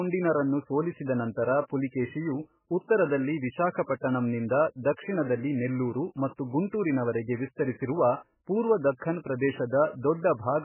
ವಿಷ್ಣುಕುಂಡಿನರನ್ನು ಸೋಲಿಸಿದ ನಂತರ ಪುಲಕೇಶಿಯು ಉತ್ತರದಲ್ಲಿ ವಿಶಾಖಪಟ್ಟಣಂನಿಂದ ದಕ್ಷಿಣದಲ್ಲಿ ನೆಲ್ಲೂರು ಮತ್ತು ಗುಂಟೂರಿನವರೆಗೆ ವಿಸ್ತರಿಸಿರುವ ಪೂರ್ವ ದಖ್ಖನ್ ಪ್ರದೇಶದ ದೊಡ್ಡ ಭಾಗದ